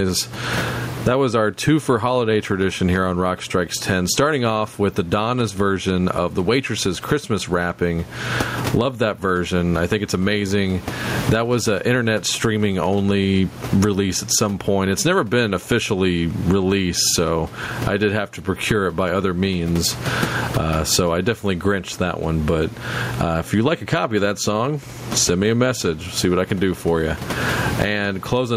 That was our two for holiday tradition here on Rock Strikes 10, starting off with the Donnas' version of the Waitresses' Christmas Wrapping. Love that version. I think it's amazing. That was an internet streaming only release at some point. It's never been officially released, so I did have to procure it by other means. Uh, so I definitely grinched that one. But uh, if you like a copy of that song, send me a message. See what I can do for you. And closing